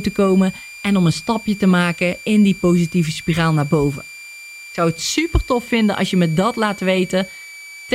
te komen en om een stapje te maken in die positieve spiraal naar boven. Ik zou het super tof vinden als je me dat laat weten.